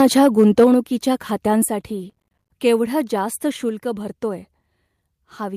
माझ्या गुंतवणूकीच्या खात्यांसाठी केवढं जास्त शुल्क भरतोय हा